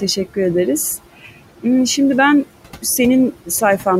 teşekkür ederiz. Hmm, şimdi ben senin sayfanda